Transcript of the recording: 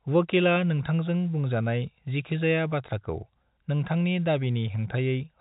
वकीला नोंथांजों बुंजानाय जिखिजाया बाथ्राखौ नोंथांनि दाबिनि हेंथायै